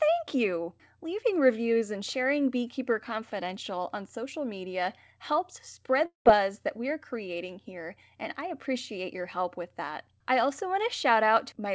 Thank you! Leaving reviews and sharing Beekeeper Confidential on social media helps spread buzz that we are creating here, and I appreciate your help with that. I also want to shout out to my